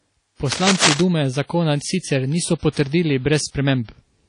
Poslanci dume zakona sicer niso potrdili brez sprememb.